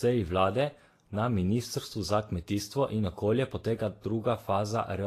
seji vlade, na Ministrstvu za kmetijstvo in okolje poteka druga faza